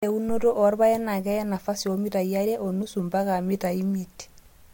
Ore eunoto oorpaek naakeya nafasi oomitai aree onusu mpaka mitai imiet.